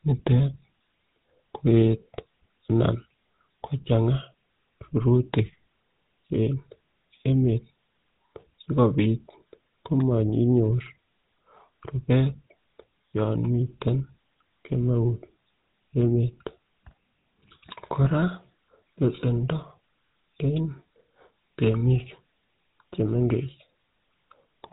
nitet koet anan kochenga rurutik en emetab sikopit komokinyor rubet yon miten kemeut emet. Koraa besendo e temik chemengech